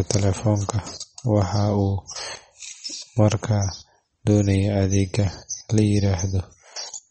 taleefanka. Waxa uu markaa dooranayaa adeegga la yiraahdo